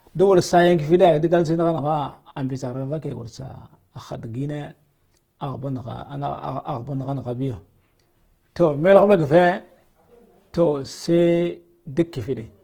da wuri sayen viɗe digaltsen da neɗene ɗe abitserar hangenah aghbanigha nigha beyo, toh malgh geve toh sai ɗig kiveɗeɗ